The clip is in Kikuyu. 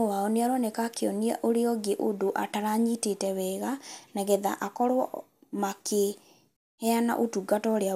wao nĩ aroneka akĩonia ũrĩa ũngĩ ũndũ ataranyitĩte wega, nagetha akorwo makĩheana ũtungata ũrĩa